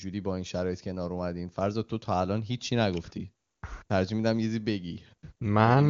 جوری با این شرایط کنار اومدین فرض تو تا الان هیچی نگفتی ترجیح میدم یه بگی من